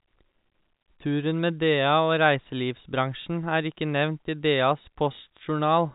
Turen med DA og reiselivsbransjen er ikke nevnt i DAs postjournal.